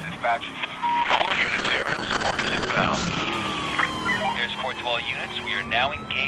dispatched. All units, aerial support is inbound. Air support to all units. We are now engaged